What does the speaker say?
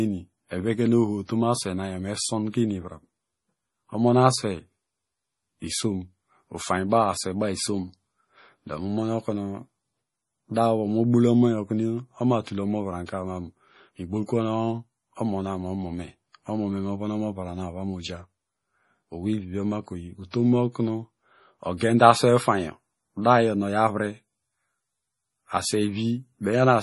neni eveken oho mesonkeni ivram omon asweiy isom, ufainybaw aswey baw isom dọ mu monu okum da wọ mobol omoyo kunu oma tul omovram ovaja ebokuwon omona mamu, omome omome movonu omomai ovaja oweyvivi omokavaja utomu okumu ogende aswey ufanyo dayo nu oyo avre aswewi baw enyan